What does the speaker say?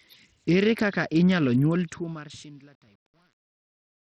Ere kaka inyalo nyuol tuwo mar Schindler type 1?